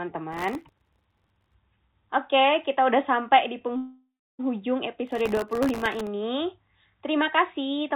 teman-teman Oke, kita udah sampai di penghujung episode 25 ini. Terima kasih